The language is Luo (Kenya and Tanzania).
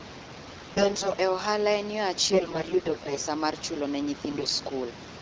Donjo e ohala en yo achiel mar yudo pesa mar chulo ne nyithindoskul.